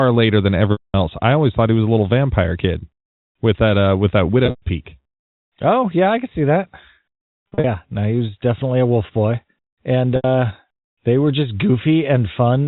later than everyone else. I always thought he was a little vampire kid with that uh with that widow's peak. Oh yeah, I could see that. But yeah, no, he was definitely a wolf boy, and uh, they were just goofy and fun,